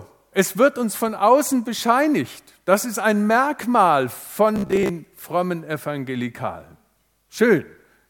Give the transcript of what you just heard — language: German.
Es wird uns von außen bescheinigt. Das ist ein Merkmal von den frommen Evangelikalen. Schön,